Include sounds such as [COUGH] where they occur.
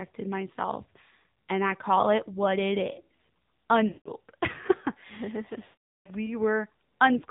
corrected myself and I call it what it is unschooled. [LAUGHS] like, we were unschooled,